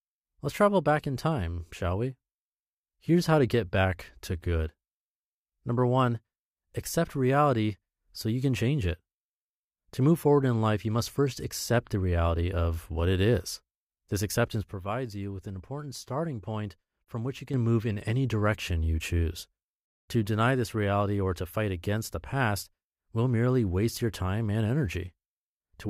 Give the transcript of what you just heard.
Let's travel back in time, shall we? Here's how to get back to good. Number one, accept reality so you can change it. To move forward in life, you must first accept the reality of what it is. This acceptance provides you with an important starting point from which you can move in any direction you choose. To deny this reality or to fight against the past will merely waste your time and energy. To